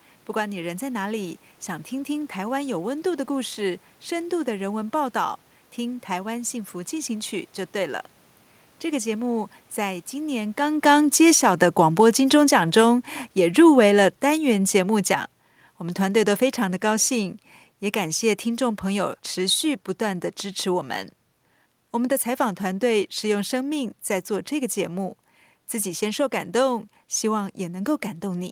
不管你人在哪里，想听听台湾有温度的故事、深度的人文报道，听《台湾幸福进行曲》就对了。这个节目在今年刚刚揭晓的广播金钟奖中也入围了单元节目奖，我们团队都非常的高兴，也感谢听众朋友持续不断的支持我们。我们的采访团队是用生命在做这个节目，自己先受感动，希望也能够感动你。